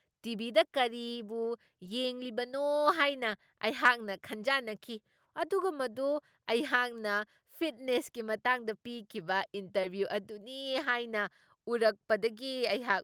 ꯇꯤ.ꯚꯤ.ꯗ ꯀꯔꯤꯕꯨ ꯌꯦꯡꯂꯤꯕꯅꯣ ꯍꯥꯏꯅ ꯑꯩꯍꯥꯛꯅ ꯈꯟꯖꯥꯟꯅꯈꯤ ꯑꯗꯨꯒ ꯃꯗꯨ ꯑꯩꯍꯥꯛꯅ ꯐꯤꯠꯅꯦꯁꯀꯤ ꯃꯇꯥꯡꯗ ꯄꯤꯈꯤꯕ ꯏꯟꯇꯔꯕ꯭ꯌꯨ ꯑꯗꯨꯅꯤ ꯍꯥꯏꯅ ꯎꯔꯛꯄꯗꯒꯤ ꯑꯩꯍꯥꯛ